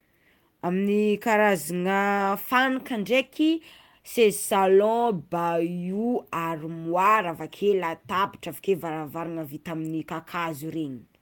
Amin'ny karazagna fanaka ndraika: seza salon, bahut, aromoara, avakeo latabatra avakeo varavarana vita amy kakazo regny.